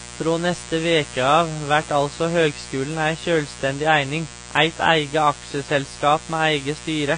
Frå neste veke av vert altså høgskulen ei sjølvstendig eining, eit eige aksjeselskap med eige styre.